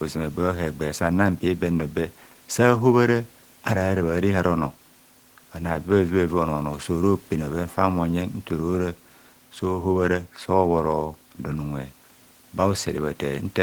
ozoma egba o egba sanna mpi be sahobhara ara ra bhare hara onor ona abe bhavibhavi onor nor soro kpene bhoven fame onye ntorora so hobhara, so bhoro don unwe ba usere bhatar ntara